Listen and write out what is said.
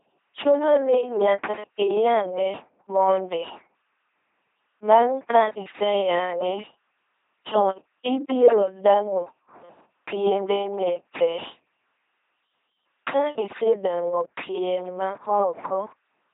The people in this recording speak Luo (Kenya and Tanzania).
chuno ni nyaka iyang'e mondi. Bang' ka iseyang'e, to ibiro dang'o piendene te, ka isedang'o pien ma oko,